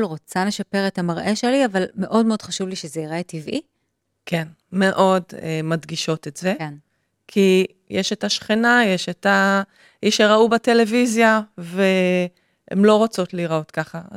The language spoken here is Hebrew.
רוצה לשפר את המראה שלי, אבל מאוד מאוד חשוב לי שזה ייראה טבעי. כן, מאוד אה, מדגישות את זה. כן. כי יש את השכנה, יש את האיש שראו בטלוויזיה, ו... הן לא רוצות להיראות ככה.